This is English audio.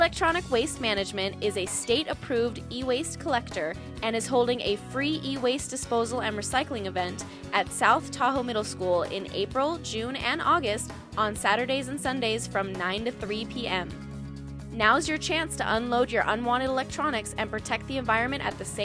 Electronic Waste Management is a state approved e waste collector and is holding a free e waste disposal and recycling event at South Tahoe Middle School in April, June, and August on Saturdays and Sundays from 9 to 3 p.m. Now's your chance to unload your unwanted electronics and protect the environment at the same